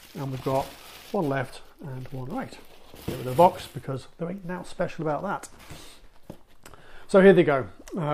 and we've got one left and one right. Get rid of the box because there ain't now special about that. So here they go. Uh,